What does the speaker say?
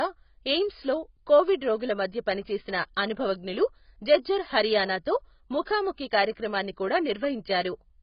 AIIMS లో covid రోగుల మధ్య పనిచేసిన అనుభవజ్ఞులు ఝఝ్ఝర్ హరియాణతో ముఖాముఖి కార్యక్రమాన్ని కూడా నిర్వహించారు.